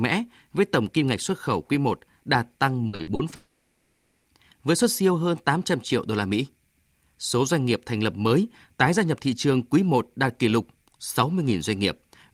mẽ với tổng kim ngạch xuất khẩu quý 1 đạt tăng 14,4% với xuất siêu hơn 800 triệu đô la Mỹ. Số doanh nghiệp thành lập mới tái gia nhập thị trường quý 1 đạt kỷ lục 60.000 doanh nghiệp,